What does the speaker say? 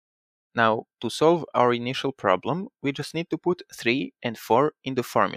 Now, to solve our initial problem, we just need to put 3 and 4 in the formula.